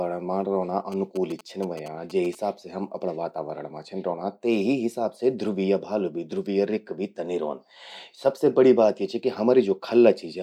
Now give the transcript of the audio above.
मां रौंणा अनुकूलित छिन ह्वयां, जे हिसाब से हम अपणा वातावरण मां छिन रौंणा। ते ही हिसाब से ध्रुवीय बालू, ध्रुवीय रिक्क भी तनि रौंद। सबसे बड़ि बात या चि कि, हमरि ज्वो खल्ला चि,